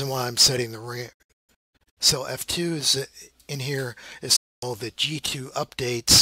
why I'm setting the cell F2 is in here is so that G2 updates